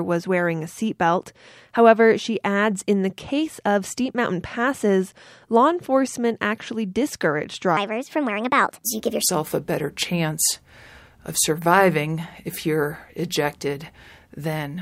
was wearing a seatbelt. However, she adds in the case of steep mountain passes, law enforcement actually discouraged drivers from wearing a belt. You give yourself a better chance of surviving if you're ejected than